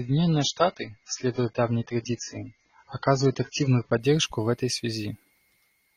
Соединенные Штаты, следуя давней традиции, оказывают активную поддержку в этой связи.